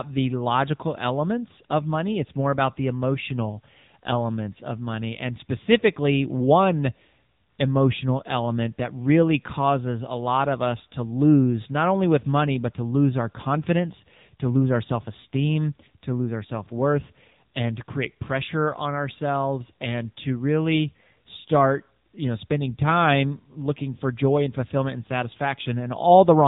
the logical elements of money, it's more about the emotional elements of money. And specifically, one emotional element that really causes a lot of us to lose, not only with money, but to lose our confidence, to lose our self esteem, to lose our self worth, and to create pressure on ourselves and to really start you know spending time looking for joy and fulfillment and satisfaction in all the wrong